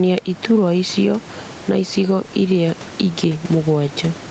iturwa icio na icigo iria ingĩ mũgwanja,